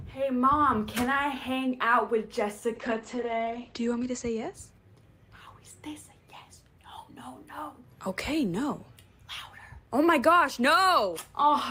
Hey mom, can I hang out with Jessica today? Do you want me to say yes? How is this a yes? No, no, no. Okay, no. Louder. Oh my gosh, no! Oh,